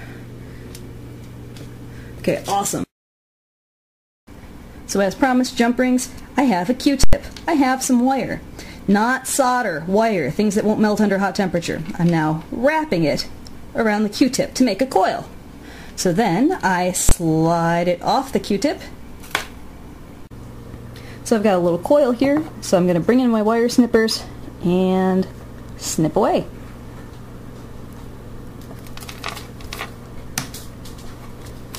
Okay, awesome. So as promised, jump rings, I have a Q-tip. I have some wire. Not solder, wire, things that won't melt under hot temperature. I'm now wrapping it around the Q-tip to make a coil. So then I slide it off the Q-tip. So I've got a little coil here, so I'm going to bring in my wire snippers and snip away.